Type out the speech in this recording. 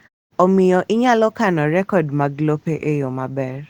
Omiyo inyalo kano rekod mag lope e yo maber.